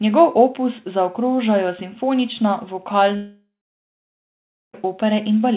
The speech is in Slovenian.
Njegov opus zaokrožajo simfonična, vokalna opere in